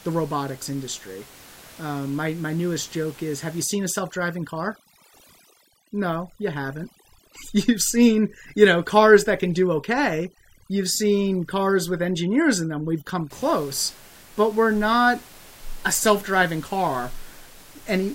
the robotics industry. Um, my my newest joke is: Have you seen a self driving car? No, you haven't. You've seen you know cars that can do okay. You've seen cars with engineers in them. We've come close, but we're not a self driving car any